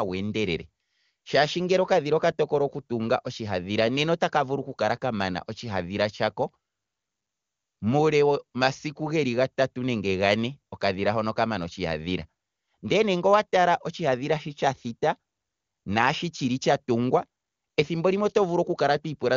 hagu endelele, shaashi okadhila ngele oka tokola okutunga otshihadhila nena otaka vulu okumana otshihadhila tshako muule womasiku geli gatatu nenge gane, okadhila hono oka mana otshihadhila, ndee ne nge owatala otshi hadhila shi tsha thita, naashi tshili tsha tungwa, ethimbo limwe oho vulu okukala twiipula